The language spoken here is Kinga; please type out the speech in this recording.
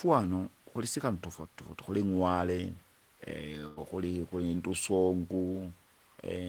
mfwanu kulisikanu tofauti tuku- tukulimwale ukuligi ukulindusongu,